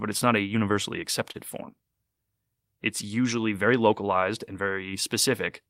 but it's not a universally accepted form. It's usually very localized and very specific